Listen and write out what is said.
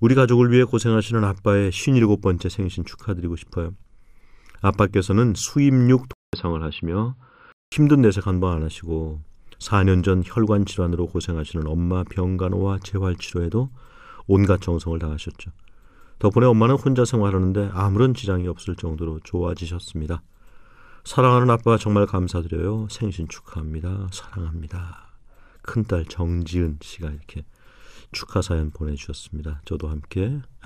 우리 가족을 위해 고생하시는 아빠의 57번째 생신 축하드리고 싶어요. 아빠께서는 수입육 도매상을 하시며 힘든 내색 한 번 안 하시고 4년 전 혈관 질환으로 고생하시는 엄마 병간호와 재활 치료에도 온갖 정성을 다하셨죠. 덕분에 엄마는 혼자 생활하는데 아무런 지장이 없을 정도로 좋아지셨습니다. 사랑하는 아빠 정말 감사드려요. 생신 축하합니다. 사랑합니다. 큰딸 정지은 씨가 이렇게 축하 사연 보내주셨습니다. 저도 함께